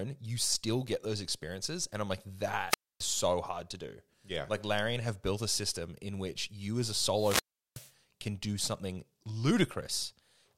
own, you still get those experiences, and I'm like, that so hard to do. Yeah. Like Larian have built a system in which you as a solo can do something ludicrous